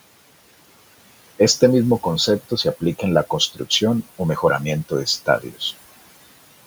Este mismo concepto se aplica en la construcción o mejoramiento de estadios.